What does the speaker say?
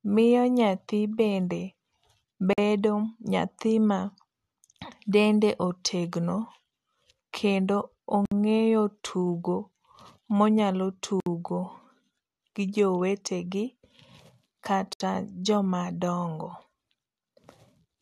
miyo nyathi bende bedo nyathi ma dende otegno kendo ongeyo tugo monyalo tugo gi jowetegi kata joma dongo,